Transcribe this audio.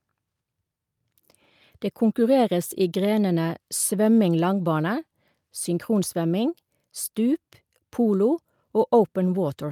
Det konkurreres i grenene svømming langbane, synkronsvømming, stup, polo og open